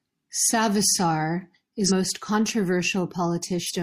Savisaar is most controversial politicians